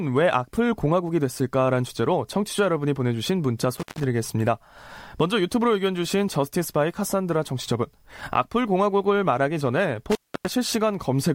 왜 악플 공화국이 됐을까라는 주제로 청취자 여러분이 보내주신 문자 소개해드리겠습니다. 먼저 유튜브로 의견 주신 저스티스 바이 카산드라 정치자분 악플 공화국을 말하기 전에 실시간 검색어,